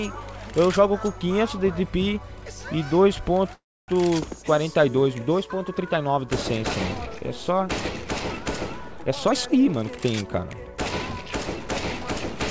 Eu jogo com 500 de DPI e 2.42, 2.39 de essência, mano. É só... É só isso aí, mano, que tem, cara.